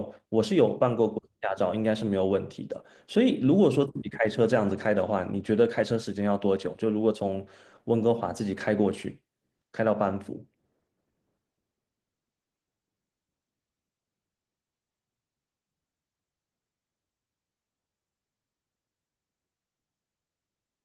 用。我是有办过国际驾照，应该是没有问题的。所以如果说自己开车这样子开的话，你觉得开车时间要多久？就如果从温哥华自己开过去，开到班夫，